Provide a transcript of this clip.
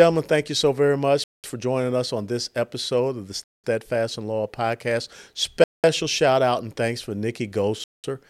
gentlemen, thank you so very much for joining us on this episode of the Steadfast and Loyal podcast. Special shout out and thanks for Nikki Goeser.